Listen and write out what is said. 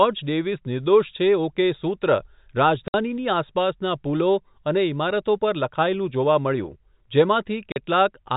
'George Davis નિર્દોષ છે okay' સૂત્ર રાજધાનીની આસપાસના પુલો અને ઇમારતો પર લખાયેલું જોવા મળ્યું, જેમાંથી કેટલાક